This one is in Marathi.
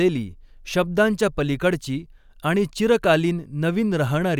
शब्दांच्या पलिकडची आणि चिरकालीन नवीन राहणारी